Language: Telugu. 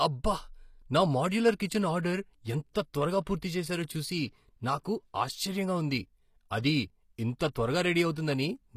అబ్బ! నా మోడ్యులర్ కిచన్ ఆర్డర్ ఎంత త్వరగా పూర్తి చేసారో చూసి నాకు ఆశ్చర్యంగా ఉంది. అది ఇంత త్వరగా రెడీ అవుతుందని